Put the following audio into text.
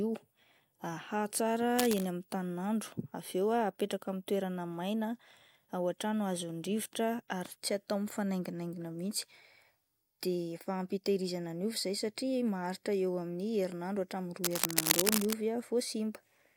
ahahy tsara eny amin'ny tanin'andro avy eo ah apetraka amin'ny toerana maina ao an-trano azon'ny rivotra ary tsy atao mifanainginaingina mihitsy de efa ampy hitahhirizana ny ovy izay satria maharitra eo amin'ny herinandro hatramin'ny roa herinandro eo ny ovy vao simba.